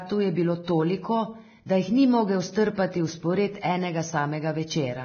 je bilo toliko, da jih ni mogel strpati v spored enega samega večera.